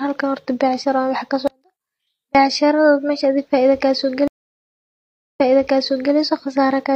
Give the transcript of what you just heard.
halka wa biaasharo wax ka biaasharooda mesho faida ka soo geli soo, khasaar ka